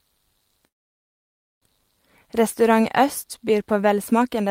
Restaurant Øst byr på velsmakende